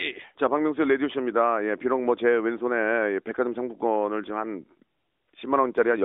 자, 박명수의 라디오 쇼입니다. 예, 비록 뭐 제 왼손에 예, 백화점 상품권을 지금 한 10만 원짜리 한